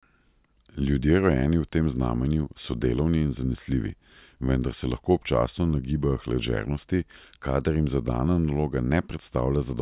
Ljudje, rojeni v tem znamenju, so delovni in zanesljivi, vendar se lahko občasno nagibajo k ležernosti, kadar jim zadana naloga ne predstavlja